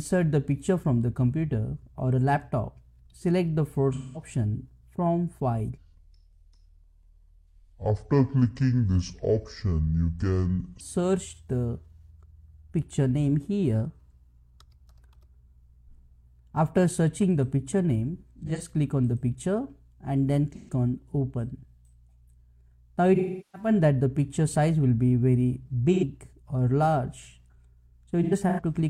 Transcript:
insert the picture from the computer or a laptop, select the first option from file. After clicking this option, you can search the picture name here. After searching the picture name, just click on the picture and then click on open. Now it happen that the picture size will be very big or large. So you just have to click